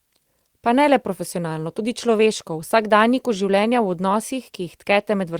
Pa ne le profesionalno, tudi človeško, v vsakdanjiku življenja, v odnosih, ki jih tkete med